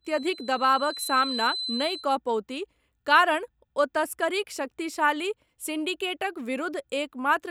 अत्यधिक दबाबक सामना नहि कऽ पओतीह कारण ओ तस्करीक शक्तिशाली सिंडिकेटक विरूद्ध एकमात्र